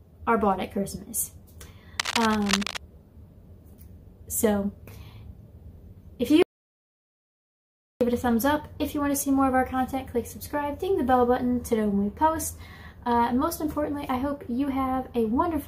are bought at Christmas. Um, so if you give it a thumbs up. If you want to see more of our content, click subscribe, ding the bell button to know when we post. Uh, and most importantly, I hope you have a wonderful